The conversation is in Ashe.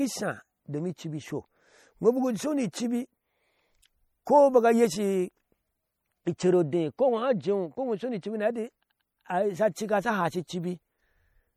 ishea domi icibi iso, wobuku soni cibi ko baka yeshi kerodeh, kowo hajewo, kowo soni cibi